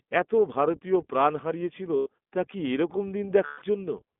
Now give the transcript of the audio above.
এত ভারতীয় প্রাণ হারিয়েছিল তা কি এরকম দিন দেখার জন্য?